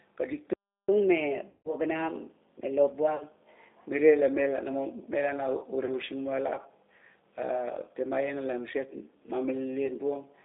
Kadik tung me ganam me lop buam, mire la na mo mela na ure usingnualap e temaieng la maset mamalian buong